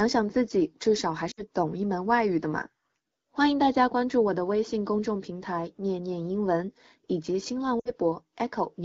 想自己至少还懂一门外语的嘛。欢迎大家关注我的微信公众平台“念念英文”以及新浪博 “Echo 念